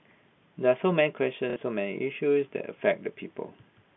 there are so many questions so many issues that affect the people